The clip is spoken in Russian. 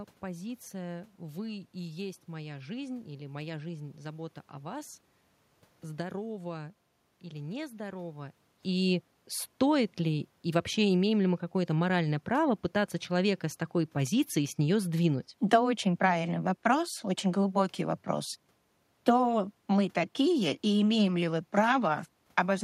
позиция «вы и есть моя жизнь» или «моя жизнь — забота о вас» — здорово или нездорово, и стоит ли и вообще имеем ли мы какое-то моральное право пытаться человека с такой позиции с нее сдвинуть? Это очень правильный вопрос, очень глубокий вопрос. То мы такие, и имеем ли вы право